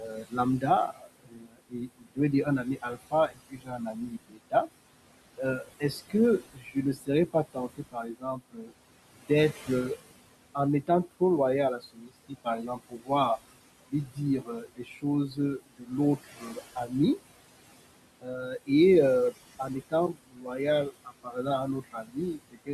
euh, lambda, euh, et, je veux dire un ami alpha et puis j'ai un ami bêta, euh, est-ce que je ne serais pas tenté, par exemple, euh, d'être, euh, en étant trop loyal à celui-ci, par exemple, pouvoir lui dire euh, des choses de l'autre euh, ami euh, et euh, en étant loyal, à, par exemple, à un autre ami, peut-être